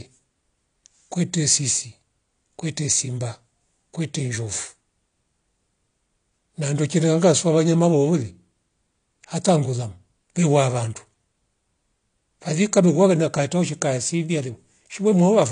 kwete sisi, kwete simba, kwete njovu mandu kirianga asuwa vanyema vowi hata ngola ni wavandu paveka wawe kaitoshi kasilia lo shilo muou wavo